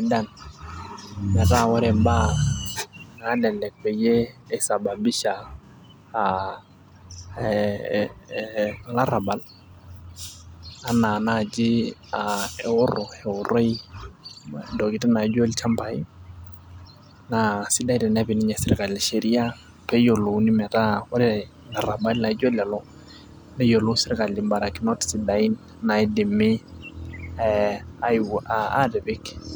sidan, metaa ore mbaya naalelek peyie isababisha aa ee olarabal anaa naaji eoro, eoroi intokitin naijo ilchampai naa sidai tenepik ninye sirkali Sheria pee eyiolouni metaa ore larabali laijo lelo neyiolou sirkali barakinot sidain naidimi aa aatipik pee.